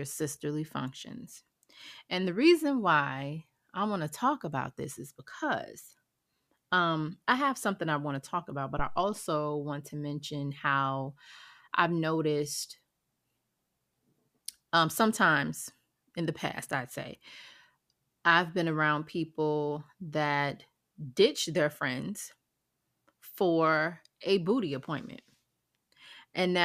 sisterly functions. And the reason why I want to talk about this is because um, I have something I want to talk about, but I also want to mention how I've noticed um, sometimes in the past, I'd say, I've been around people that ditch their friends for a booty appointment. And